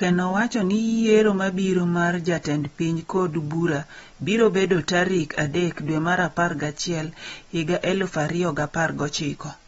no wacho ni yiero mabiro mar jatend piny kod bura biro bedo tarik 3/11/2019.